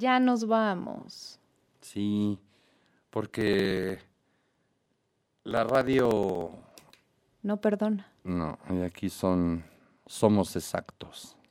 Ya nos vamos. Sí, porque la radio no perdona. No, y aquí son, somos exactos.